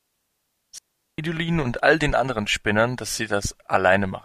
Fridolin und all den anderen Spinnern, dass sie das alleine machen